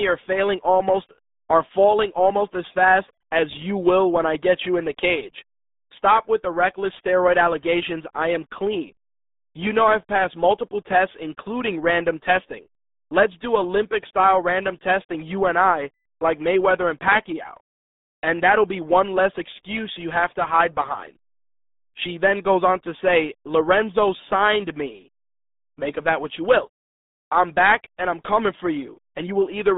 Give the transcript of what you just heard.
are failing almost are falling almost as fast as you will when I get you in the cage. Stop with the reckless steroid allegations. I am clean. You know I've passed multiple tests, including random testing. Let's do Olympic style random testing, you and I, like Mayweather and Pacquiao. And that'll be one less excuse you have to hide behind. She then goes on to say, Lorenzo signed me. Make of that what you will. I'm back and I'm coming for you and you will either